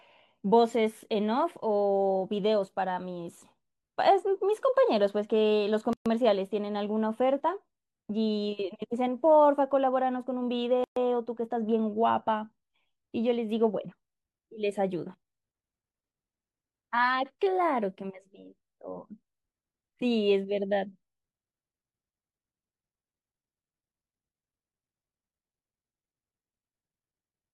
voces en off o videos para mis, pues, mis compañeros, pues que los comerciales tienen alguna oferta y me dicen, porfa, colabóranos con un video, tú que estás bien guapa. Y yo les digo, bueno, y les ayudo. Ah, claro que me has visto. Sí, es verdad.